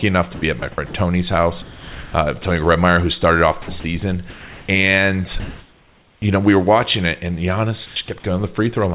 enough to be at my friend Tony's house, uh, Tony Redmeyer, who started off the season, and you know we were watching it, and Giannis just kept going to the free throw